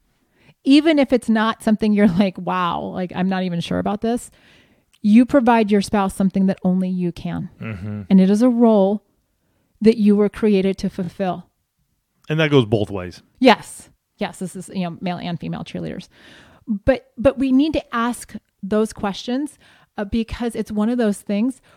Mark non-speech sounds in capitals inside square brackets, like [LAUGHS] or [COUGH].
even if it's not something you're [LAUGHS] like, wow, like I'm not even sure about this, you provide your spouse something that only you can. Mm-hmm. And it is a role that you were created to fulfill. And that goes both ways. Yes. Yes, this is you know male and female cheerleaders. But but we need to ask those questions uh, because it's one of those things